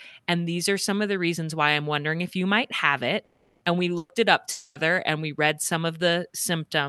And these are some of the reasons why I'm wondering if you might have it. And we looked it up together and we read some of the symptoms.